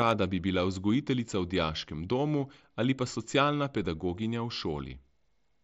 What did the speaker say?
rada bi bila vzgojiteljica v dijaškem domu ali pa socialna pedagoginja v šoli.